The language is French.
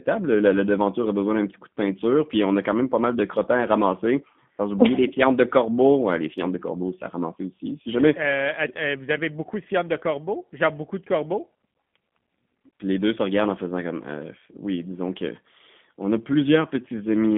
acceptable. La, devanture a besoin d'un petit coup de peinture, puis on a quand même pas mal de crottins à ramasser. Sans oublier les fientes de corbeau. Ouais, les fientes de corbeau, ça a aussi. Si jamais... Euh, euh, vous avez beaucoup de fientes de corbeau? Genre beaucoup de corbeaux? Puis les deux se regardent en faisant comme... Euh, oui, disons que... On a plusieurs petits amis